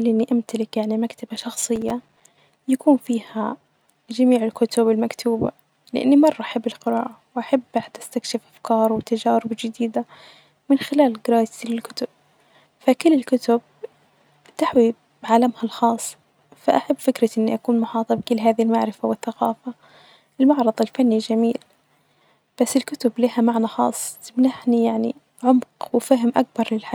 إني أمتلك يعني مكتبة شخصية ،يكون فيها جميع الكتب المكتوبة لإني مرة أحب القراءة وأحب أستكشف أفكار وتجارب جديدة من خلال قراءة الكتب ،فكل الكتب تحوي عالمها الخاص ،فأحب فكرة إني أكون محاطة بكل هذي المعرفة والثقافة ،المعرظ الفني جميل بس الكتب لها معني خاص بيمنحني يعني عمق وفهم أكبر للحياة.